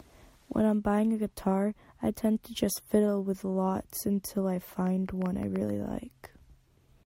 When I'm buying a guitar I tend to just fiddle with lots until I find one I really like.